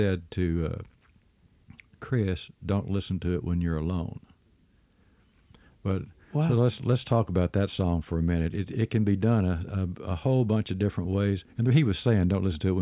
said to uh, Kris, "Don't listen to it when you're alone." But Wow. So let's let's talk about that song for a minute. It, it can be done a, a, a, whole bunch of different ways. And he was saying, don't listen to it